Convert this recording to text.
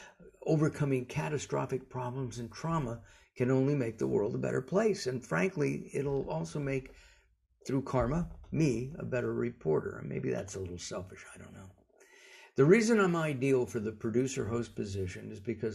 overcoming catastrophic problems and trauma can only make the world a better place. And frankly, it'll also make, through karma, me a better reporter. And maybe that's a little selfish. I don't know. The reason I'm ideal for the producer host position is because